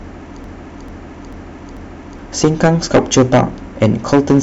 Sengkang Sculpture Park and Carlton